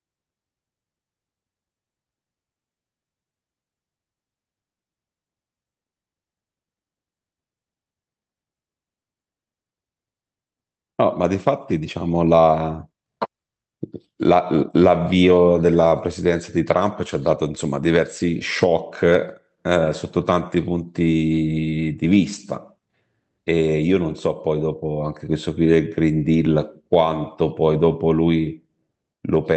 No, ma di fatti, diciamo, la, La- l'avvio della presidenza di Trump ci ha dato insomma diversi shock eh, sotto tanti punti di vista. E io non so poi dopo anche questo qui del Green Deal quanto poi dopo lui lo